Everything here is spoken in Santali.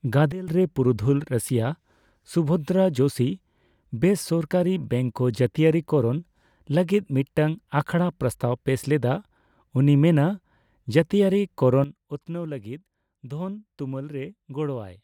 ᱜᱟᱫᱮᱞᱨᱮ ᱯᱩᱨᱩᱫᱷᱩᱞ ᱨᱟᱹᱥᱭᱟᱹ ᱥᱩᱵᱷᱫᱨᱟ ᱡᱳᱥᱤ ᱵᱮᱥᱚᱨᱠᱟᱹᱨᱤ ᱵᱮᱝᱠ ᱠᱚ ᱡᱟᱹᱛᱤᱭᱟᱹᱨᱤ ᱠᱚᱨᱚᱱ ᱞᱟᱹᱜᱤᱫ ᱢᱤᱫᱴᱟᱝ ᱟᱠᱷᱲᱟ ᱯᱨᱚᱥᱛᱟᱵ ᱯᱮᱥ ᱞᱮᱫᱟ; ᱩᱱᱤ ᱢᱮᱱᱼᱟ, ᱡᱟᱹᱛᱤᱭᱟᱹᱨᱤ ᱠᱚᱨᱚᱱ ᱩᱛᱱᱟᱹᱣ ᱞᱟᱹᱜᱤᱫ ᱫᱷᱚᱱ ᱛᱩᱢᱟᱹᱞ ᱨᱮ ᱜᱚᱲᱚ ᱟᱭ ᱾